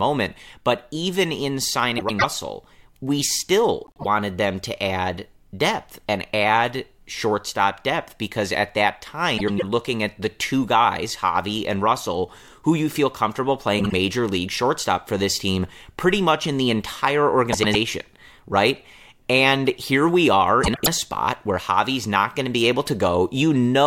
moment but even in signing Russell we still wanted them to add depth and add shortstop depth because at that time you're looking at the two guys, Javi and Russell, who you feel comfortable playing major league shortstop for this team pretty much in the entire organization, right? And here we are in a spot where Javi's not going to be able to go. You know,